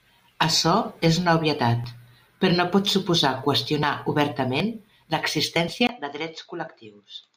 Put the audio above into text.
Açò és una obvietat, però no pot suposar qüestionar obertament l'existència de drets col·lectius.